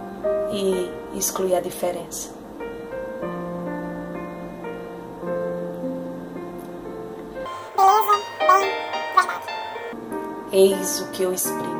e exclui a diferença. Beleza, bem, verdade. Eis o que eu exprimo.